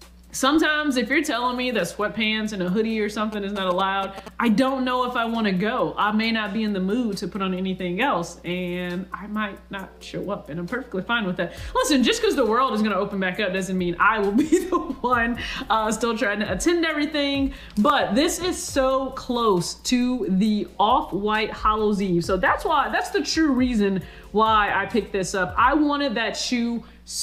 sometimes if you're telling me that sweatpants and a hoodie or something is not allowed, I don't know if I want to go. I may not be in the mood to put on anything else and I might not show up and I'm perfectly fine with that. Listen, just because the world is going to open back up doesn't mean I will be the one uh, still trying to attend everything, but this is so close to the off-white Hallows Eve. So that's why, that's the true reason why I picked this up. I wanted that shoe